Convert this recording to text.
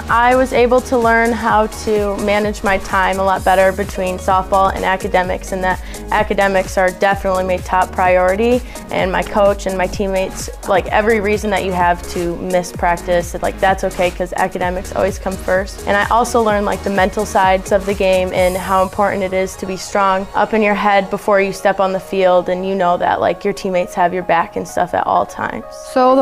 I was able to learn how to manage my time a lot better between softball and academics and that academics are definitely my top priority and my coach and my teammates, like every reason that you have to miss practice, like that's okay because academics always come first. And I also learned like the mental sides of the game and how important it is to be strong up in your head before you step on the field and you know that like your teammates have your back and stuff at all times. So the